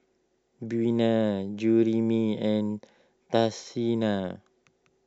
Buena Jerimy and Tashina